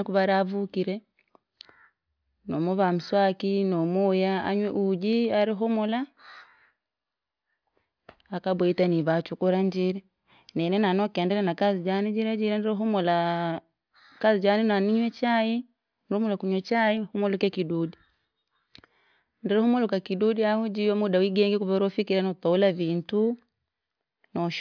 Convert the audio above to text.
kuva ara avukire, nomuvaa mswaki nomoya anywe uji ari humula, akabwite nivachu kura njire, nini nani nakendelea na kazi jani jirajira ndri humulaa, kazi jani nani ninywe chai, ndri humula kunywa chai humuluke kidudi, ndri humuluka kidudi au njiyo muda wigengi kuva uri wafikire notowula vintu,